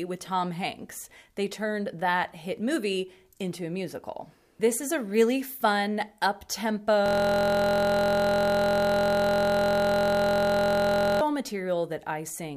with Tom Hanks, they turned that hit movie into a musical. This is a really fun, up tempo, all material that I sing